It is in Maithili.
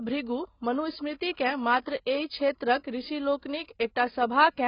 भृगु मनुस्मृतिकेँ मात्र एहि क्षेत्रक ऋषिलोकनिकक एकटा सभाकेँ